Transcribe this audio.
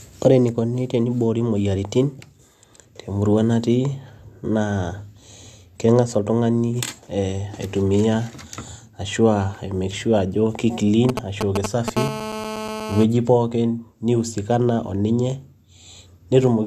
Ore enikoni teniboori emoyiaritin temurua natii naa ee keng'as oltung'ani aitumiya ashu ajo kekiliin ashu keisafi tewueji pooki niusikana oninye, netumoki